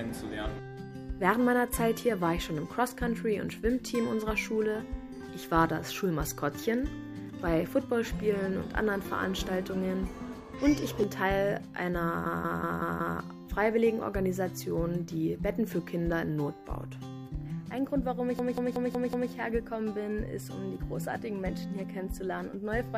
kennenzulernen. Während meiner Zeit hier war ich schon im Cross-Country- und Schwimmteam unserer Schule. Ich war das Schulmaskottchen bei Footballspielen und anderen Veranstaltungen. Und ich bin Teil einer freiwilligen Organisation, die Betten für Kinder in Not baut. Ein Grund, warum ich hergekommen bin, ist, um die großartigen Menschen hier kennenzulernen und neue